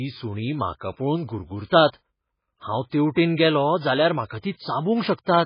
तीं सुणीं म्हाका पळोवन गुरगुरतात. हांव तेवटेन गेलो जाल्यार म्हाका तीं चाबूंक शकतात..